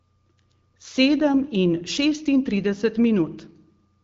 Sedem in šestintrideset minut.